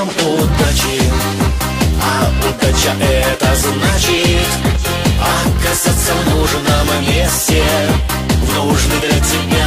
удачи а удача это значит оказаться